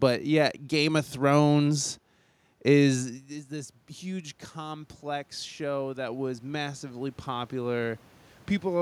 but yeah game of thrones is is this huge complex show that was massively popular people